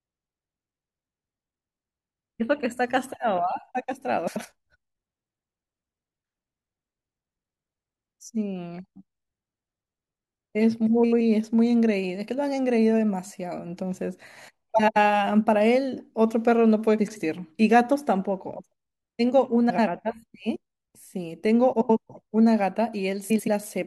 Eso que está castrado, ¿ah? Está castrado. Sí, es muy, es muy engreído. Es que lo han engreído demasiado, entonces. Para, para él, otro perro no puede existir. Y gatos tampoco. Tengo una gata, sí. Sí, tengo o- una gata y él sí la